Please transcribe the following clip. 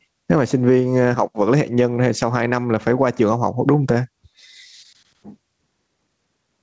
nếu mà sinh viên ờ, học vật lý hạt nhân thì sau 2 năm là phải qua trường ông học đúng không ta?